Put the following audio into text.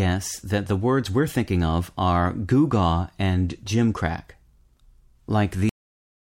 guess that the words we're thinking of are gewgaw and gimcrack. Like these,